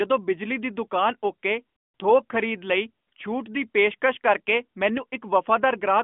ਜਦੋਂ ਬਿਜਲੀ ਦੀ ਦੁਕਾਨ ਉੱਕੇ ਥੋਕ ਖ਼ਰੀਦ ਲਈ ਛੂਟ ਦੀ ਪੇਸ਼ਕਸ਼ ਕਰਕੇ ਮੈਨੂੰ ਇੱਕ ਵਫ਼ਾਦਾਰ ਗ੍ਰਾਹਕ